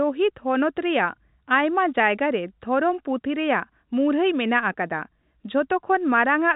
ᱞᱳᱦᱤᱛᱚ ᱦᱚᱱᱚᱛ ᱨᱮᱭᱟᱜ ᱟᱭᱢᱟ ᱡᱟᱭᱜᱟ ᱨᱮ ᱫᱷᱚᱨᱚᱢ ᱯᱩᱛᱷᱤ ᱨᱮᱭᱟᱜ ᱢᱩᱨᱩᱟᱹᱭ ᱢᱮᱱᱟᱜ ᱟᱠᱟᱫᱟ, ᱡᱷᱚᱛᱚ ᱠᱷᱚᱱ ᱢᱟᱨᱟᱝᱼᱟᱜ